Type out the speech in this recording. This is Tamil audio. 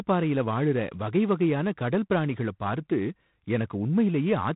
பவளப்பாறையில வாழுற வகை வகையான கடல் பிராணிகள பார்த்து எனக்கு உண்மையிலேயே